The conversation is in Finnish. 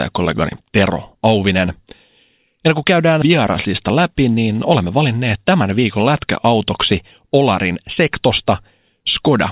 juontajakollegani Tero Auvinen. Ennen kuin käydään vieraslista läpi, niin olemme valinneet tämän viikon lätkäautoksi Olarin sektosta Skoda